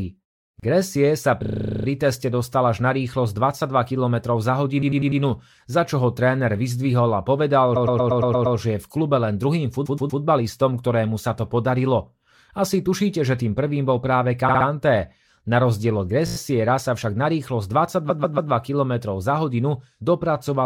Gresie sa pri teste dostal až na rýchlosť 22 km za hodinu, za čo ho tréner vyzdvihol a povedal, že je v klube len druhým futbalistom, ktorému sa to podarilo. Asi tušíte, že tým prvým bol práve Kanté, na rozdiel od Gressiera sa však na rýchlosť 22 km za hodinu dopracoval